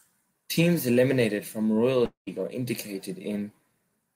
Teams eliminated from Royal League are indicated in